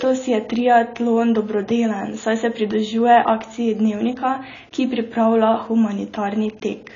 letos je triatlon dobrodelen, saj se pridružuje akciji Dnevnika, ki pripravlja Humanitarni tek.